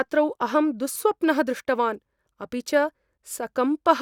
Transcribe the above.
अहं दुःस्वप्नं दृष्टवान्, अपि च सकम्पः